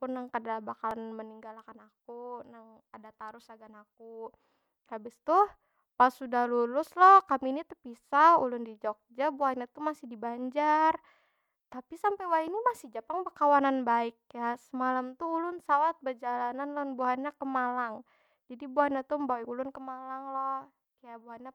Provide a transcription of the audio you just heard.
ku nang kada bakalan meninggalakan aku. Nang ada tarus sagan aku. Habis tu, pas sudah lulus lo kami ni tepisah. Ulun di jogja buhannya tu masih di banjar. Tapi sampai wahini masih ja pang bekawanan baik. Kaya semalam tu ulun sawat bejalanan lawan buhannya ke malang. Jadi buhannya tu membawai ulun ke malang lo. Ya, buhannya